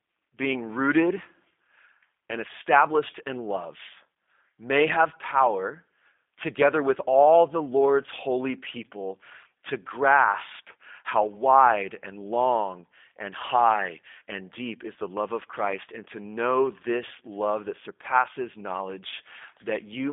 being rooted and established in love, may have power, together with all the Lord's holy people, to grasp how wide and long and high and deep is the love of Christ, and to know this love that surpasses knowledge, that you